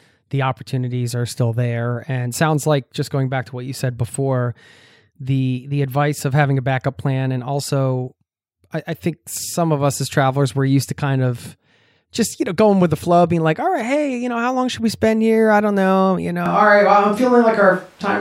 the opportunities are still there. And sounds like just going back to what you said before, the the advice of having a backup plan and also I, I think some of us as travelers were used to kind of just you know going with the flow being like all right hey you know how long should we spend here i don't know you know all right well, i'm feeling like our time